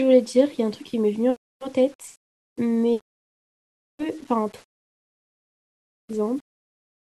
je voulais dire, il y a un truc qui m'est venu en tête, mais enfin, par exemple,